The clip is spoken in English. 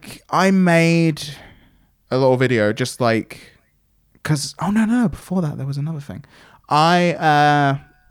like I made a little video, just like, cause oh no no, before that there was another thing. I uh